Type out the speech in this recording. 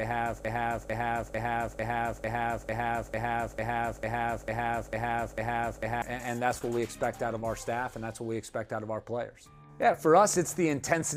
have And, and that's what we expect out of our staff, and that's what we expect out of our players. Yeah, for us, it's the intensity